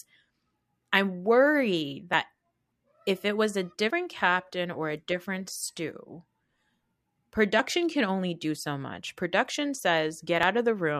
– I'm worried that if it was a different captain or a different stew, production can only do so much. Production says, get out of the room,